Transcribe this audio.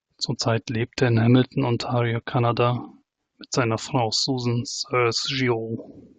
Zurzeit lebt er in Hamilton, Ontario, Kanada mit seiner Frau Susan Searls-Giroux.